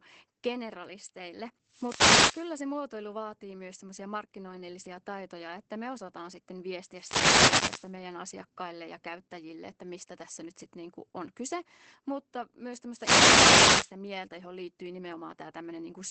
generalisteille – mutta kyllä se muotoilu vaatii myös semmoisia markkinoinnillisia taitoja, että me osataan sitten viestiä siitä asiasta meidän asiakkaille ja käyttäjille, että mistä tässä nyt sitten niin on kyse. Mutta myös tämmöistä insinöörimäistä mieltä, johon liittyy nimenomaan tämä tämmöinen niin